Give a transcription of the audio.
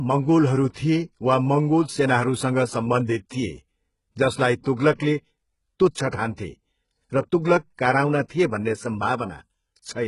मङ्गोलहरू थिए वा मङ्गोल सेनाहरूसँग सम्बन्धित थिए, जसलाई तुगलकले तुच्छ ठान्थे, र तुगलक काराउना थिए भन्ने सम्भावना छैन।